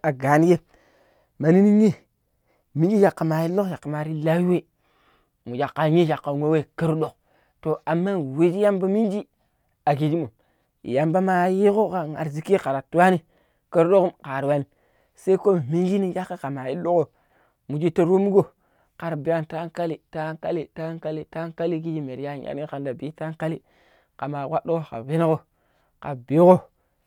aganigem manniniyem mijikaliloya kamariloywe nijanu nijanukanwe kurdog toh aman weji Yamba minji akishimo yambamayikokam arzikin karantuani karidokom karituani sai ko minjini dakaka ilugu munge toh romigo kari biyan ti hankali ta hankali ta hankali ta hankali kiji maryani kannebita hankali kamagodigo habinago habigo